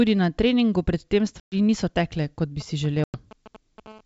Tudi na treningu pred tem stvari niso tekle, kot bi si želel.